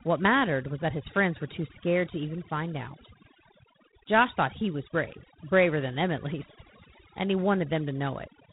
What mattered was that his friends were too scared to even find out. Josh thought he was brave, braver than them at least, and he wanted them to know it.